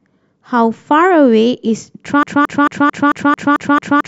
how far away is Trilight